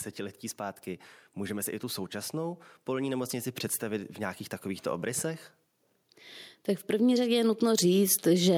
desetiletí zpátky, můžeme si i tu současnou polní nemocnici představit v nějakých takovýchto obrysech? Tak v první řadě je nutno říct, že